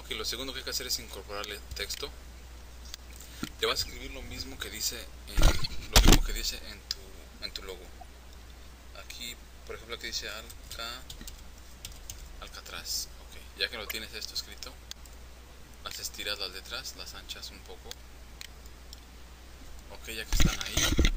ok lo segundo que hay que hacer es incorporarle texto te vas a escribir lo mismo que dice en, eh, lo que dice en tu, en tu logo aquí por ejemplo aquí dice alca alcatraz ok ya que lo tienes esto escrito las estiras las detrás las anchas un poco ok ya que están ahí